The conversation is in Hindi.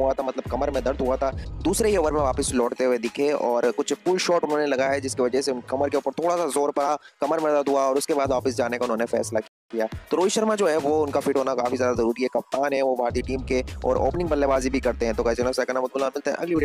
हुआ था मतलब कमर में दर्द हुआ था दूसरे ही ओवर में वापस लौटते हुए दिखे और कुछ पुल शॉट उन्होंने लगाया जिसकी वजह से कमर के ऊपर थोड़ा सा जोर पड़ा कमर में दर्द हुआ और उसके बाद वापस जाने का उन्होंने फैसला किया तो रोहित शर्मा जो है वो उनका फिट होना काफी ज्यादा जरूरी है कप्तान है वो भारतीय टीम के और ओपनिंग बल्लेबाजी भी करते हैं तो कैसे मिलते हैं अगली वीडियो